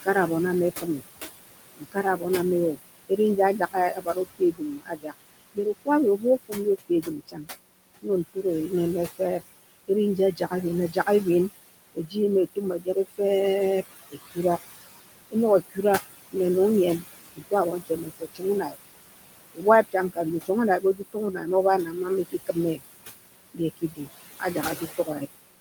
nkare abhon ame fine, nkare abhon a me o. Eri nji ajak ebharo okpi ejum, ajak. Ofu abhi, ebhu ofu mbi okpi ejum chang nog nture eyim eme feeb, eri nji ejak ebhin, ejak ebhin, eji yim etum ejire fe eb ekura, enog ekura, me nong nyen nto abhonche mene chong wun ayip. Ebhu ayip chang ka nju, chong wun ayip o ji tuk wun ayip obha na mma mma eki khim eyim mbi e ki di, ajak aji tug ayip a